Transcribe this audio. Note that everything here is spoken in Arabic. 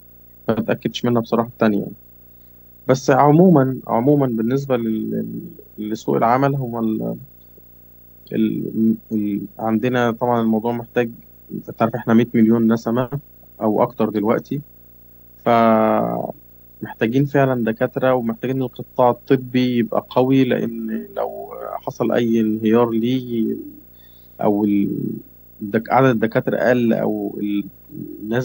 ما اتاكدش منها بصراحه التانية يعني. بس عموما عموما بالنسبه لل- لل- لسوق العمل هو ال... ال... ال... عندنا طبعا الموضوع محتاج انت عارف احنا 100 مليون نسمه او اكتر دلوقتي فمحتاجين فعلا دكاتره ومحتاجين القطاع الطبي يبقى قوي لان لو حصل اي انهيار ليه او ال- الدك- عدد الدكاتره قل او ال- الناس